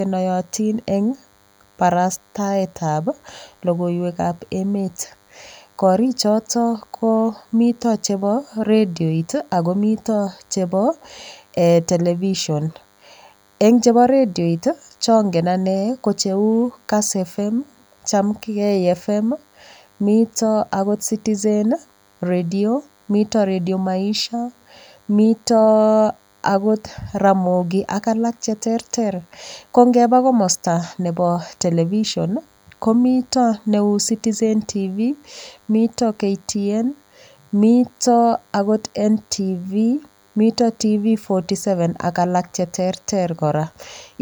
chenoyotin eng' barastaetab logoiwekab emet korik choto ko mito chebo redioit ako mito chebo television eng' chebo redioit chongen ane ko cheu kass FM chamgei FM mito akot citizen redio mito redio maisha mito akot ramogi ak alak cheterter ko ngeba komosta nebo television ko mito neu Citizen TV mito KTN mito akot NTV mito TV47 ak alak cheterter kora